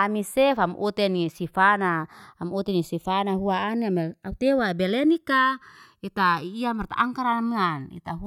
lamis sefa, am oteni sifana. Am oteni sifana hua anem mel, au tewa belenika eta iyamarta angkara meaan ita